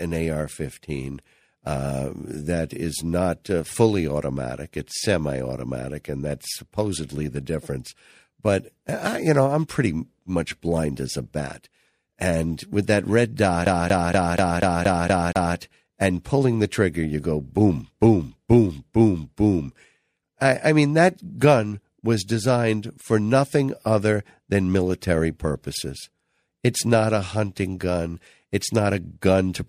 an AR-15 uh, that is not uh, fully automatic; it's semi-automatic, and that's supposedly the difference. But uh, you know, I'm pretty much blind as a bat, and with that red dot and pulling the trigger, you go boom, boom, boom, boom, boom I, I mean, that gun was designed for nothing other than military purposes. It's not a hunting gun. It's not a gun to